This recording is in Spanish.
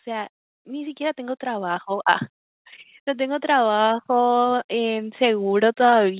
sea, ni siquiera tengo trabajo, ah, no tengo trabajo en seguro todavía.